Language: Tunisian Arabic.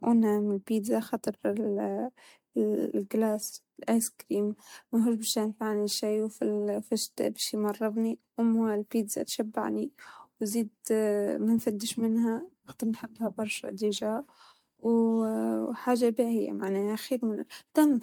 الأيس كريم، في أشياء ثانية